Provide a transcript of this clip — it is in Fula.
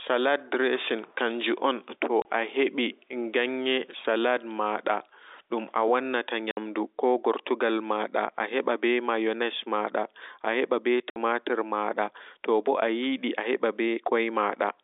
Salad dressing kanju on toa heɓi ganye salad mada dum awannata nyamdu ko gortugo mada a heɓa ɓe mayones mada aheɓa ɓe tumatur mada toɓo ayidi aheɓa ɓe koi mada.